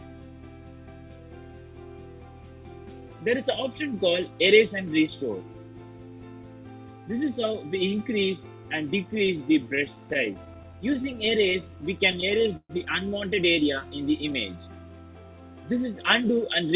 There is an option called erase and restore. This is how we increase and decrease the brush size. Using erase, we can erase the unwanted area in the image. This is undo and